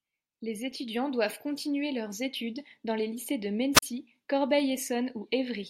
Les étudiants doivent continuer leurs études dans les lycées de Mennecy, Corbeil-Essonnes ou Évry.